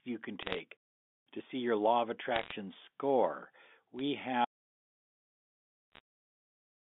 you can take to see your law of attraction score. We have will